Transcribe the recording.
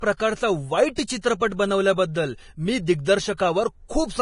प्रकारचा वाईट चित्रपट बनवल्याबद्दल मी दिग्दर्शकावर खूप